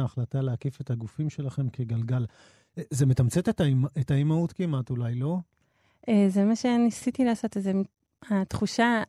ההחלטה להקיף את הגופים שלכם כגלגל. אה, זה מתמצת את, האימ... את האימהות כמעט, אולי, לא? אה, זה מה שניסיתי לעשות, זה התחושה